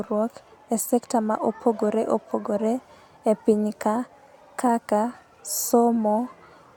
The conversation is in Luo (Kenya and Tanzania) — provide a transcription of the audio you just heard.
dongruok e sekta ma opogore opogore e piny ka, kaka: somo,